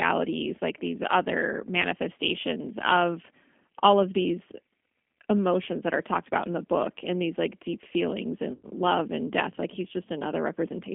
realities, like these other manifestations of all of these emotions that are talked about in the book and these like deep feelings and love and death like he's just another representation